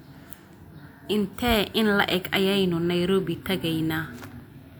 Intee in le'eg ayaynu Nairobi tagaynaa?